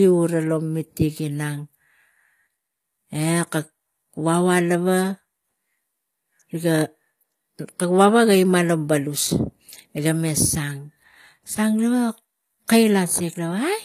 liu inang lo mitik eh kak wawa lava kak wawa ga inia lo balus eh gah meh sang lava ga kail asiak aii